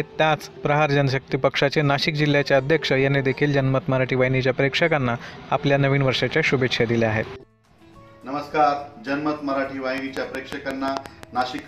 त्याच प्रहार जनशक्ती पक्षाचे नाशिक जिल्ह्याचे अध्यक्ष यांनी देखील जनमत मराठी वाहिनीच्या प्रेक्षकांना आपल्या नवीन वर्षाच्या शुभेच्छा दिल्या आहेत नमस्कार जनमत मराठी वाहिनीच्या प्रेक्षकांना